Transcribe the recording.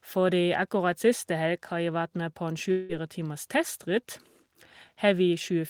Fordi akkurat siste helg har jeg vært med på en tjuefiretimers testritt, Heavy 24.